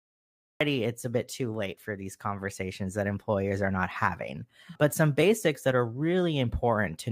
already it's a bit too late for these conversations that employers are not having. But some basics that are really important to